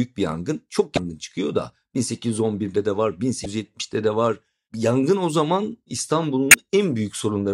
büyük bir yangın çok yangın çıkıyor da 1811'de de var 1870'de de var yangın o zaman İstanbul'un en büyük sorunlarından